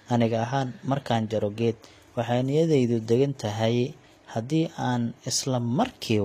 Aniga ahaan, markaan jaro geed, waxaa niyadeydu degan tahay haddii aan isla markiiba